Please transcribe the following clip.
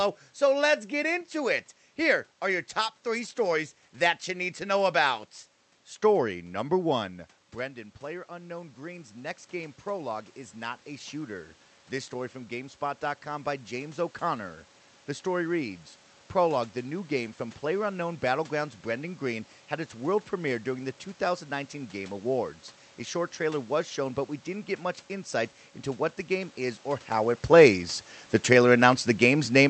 below, so let's get into it. Here are your top three stories that you need to know about. Story number one Brendan Player Unknown Green's next game prologue is not a shooter. This story from GameSpot.com by James O'Connor. The story reads Prologue, the new game from Player Unknown Battlegrounds Brendan Green, had its world premiere during the 2019 Game Awards. A short trailer was shown, but we didn't get much insight into what the game is or how it plays. The trailer announced the game's name